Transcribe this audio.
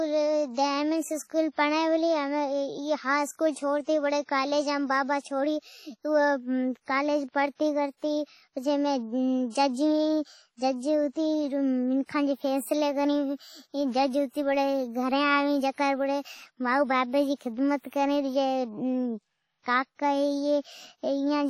ناستے مین چانئی رعٹی کھان سی ایم آچھے چاور کھانسین ، مائو ڑاٹی تڑتی ڈئ چھے ماکھڑامین مکھتے ڈئ چھے کڈی کڈئ اینڈی ڈی چھے ۔ انڈئ آملیٹ ٹھاتے